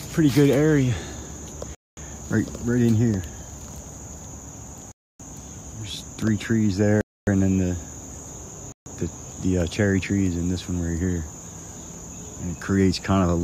pretty good area. Right, right in here. There's three trees there and then the the uh, cherry trees and this one right here. And it creates kind of a